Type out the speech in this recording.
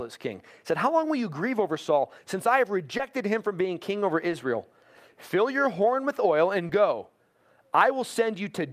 as king. He said, How long will you grieve over Saul since I have rejected him from being king over Israel? Fill your horn with oil and go. I will send you to